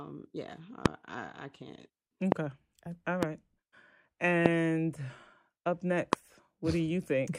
um yeah, uh, I, I can't. Okay. All right. And up next, what do you think,